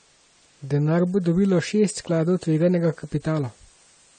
Denar bo dobilo šest skladov tveganega kapitala.